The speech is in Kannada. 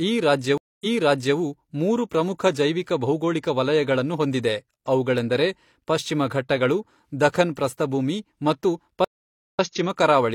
ಈ ರಾಜ್ಯವು ಮೂರು ಪ್ರಮುಖ ಜೈವಿಕ ಭೌಗೋಳಿಕ ವಲಯಗಳನ್ನು ಹೊಂದಿದೆ, ಅವುಗಳೆಂದರೆ ಪಶ್ಚಿಮ ಘಟ್ಟಗಳು, ದಕ್ಕನ್ ಪ್ರಸ್ಥಭೂಮಿ ಮತ್ತು ಪಶ್ಚಿಮ ಕರಾವಳಿ.